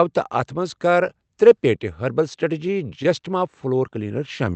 تہٕ اتھ مَنٛز کر ترؔے پیٹہِ ہرٔبل strategy just mop floor cleaner شٲمِل